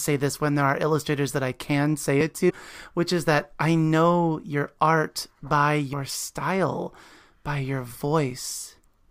say this when there are illustrators that I can say it to, which is that I know your art by your style, by your voice.